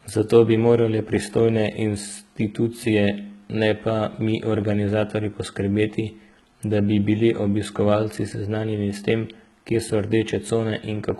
Zato bi morale pristojne institucije, ne pa mi organizatorji poskrbeti, da bi bili obiskovalci seznanjeni s tem, kje so rdeče cone in